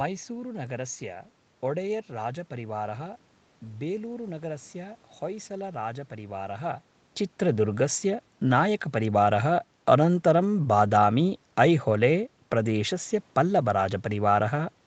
मैसूरुनगरस्य ओडेयर् राजपरिवारः बेलूरुनगरस्य होय्सलराजपरिवारः चित्रदुर्गस्य नायकपरिवारः अनन्तरं बादामि ऐहोले प्रदेशस्य पल्लवराजपरिवारः